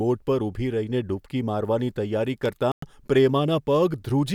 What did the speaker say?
board પર ઊભી રહીને ડૂબકી મારવાની તૈયારી કરતાં પ્રેમાના પગ ધ્રુજી